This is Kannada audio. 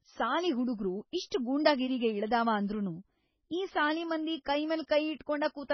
ಸಾಲಿ ಹುಡುಗ್ರು ಇಷ್ಟ್‌ ಗೂಂಡಾಗಿರಿಗಿ ಇಳದಾವ ಅಂದ್ರನೂ ಈ ಸಾಲಿಮಂದಿ ಕೈಮ್ಯಾಲ್‌ ಕೈಇಟ್ಕೊಂಡ